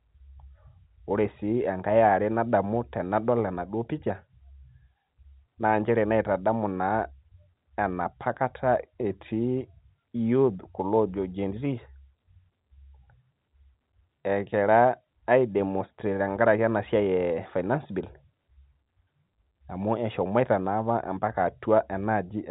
Ore si enkae eare nadamu tenadol enaduo picha ,na njere naitadamu naa enapa kata etii youths ,kulo jo Gen-zs, egira ai demonstrate tenkaraki finance bill ,amu eshomoita taa mpaka atua enaaji